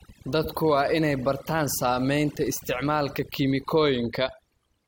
Dadku waa inay bartaan saameynta isticmaalka kiimikooyinka.